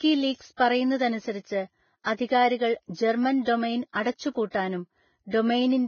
WikiLeaks പറയുന്നതനുസരിച്ച്, അധികാരികൾ German domain അടച്ചുപൂട്ടാനും ഡൊമെയ്‌നിന്റെ